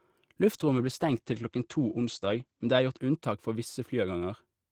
Luftrommet blir stengt til kl. 02 onsdag, men det er gjort unntak for visse flyavganger.